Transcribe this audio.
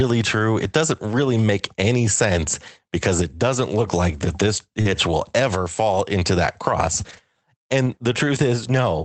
really true? It doesn't really make any sense because it doesn't look like that this hitch will ever fall into that cross and the truth is, no,